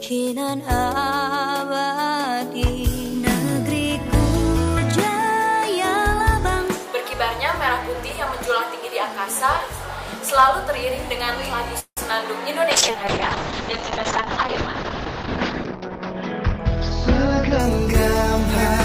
dan abadi selalu teriring dengan lagu senandung Indonesia Raya dan tetesan air mata. Segenggam